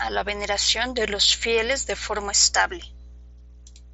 a la veneración de los fieles de forma estable.